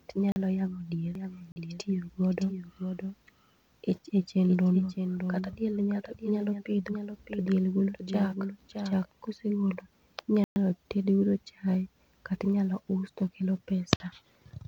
tinyalo yang'o diel titiyo godo e e chenro no. Kata diel inyalo inyalo pidho to diel golo chak, chak ka osegolo tinyalo ted godo chai kata inyalo us to kelo pesa